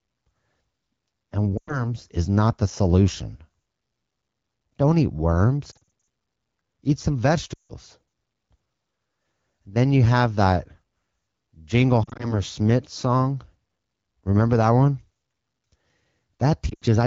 And worms is not the solution. Don't eat worms. Eat some vegetables. Then you have that Jingleheimer Schmidt song. Remember that one? That teaches